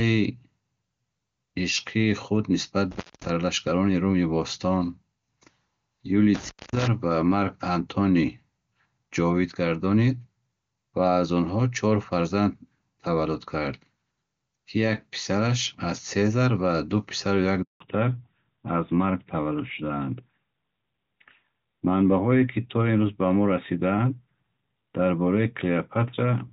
ишқии худ нисбат сарлашкарони Бостон, Юлий ва Марк Антони ҷовид гардонид ва аз онҳо чор фарзанд таваллуд кар, ки писараш аз Сезар ва ду писару як духтар аз Марк таваллуд шудаанд. Манбаҳое, ки то имруз ба мо расидаанд дар бораи Клеопатра,